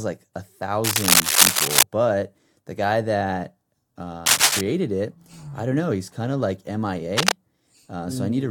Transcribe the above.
like a thousand people, but the guy that uh, created it, I don't know, he's kind of like MIA. Uh, so I need to mm.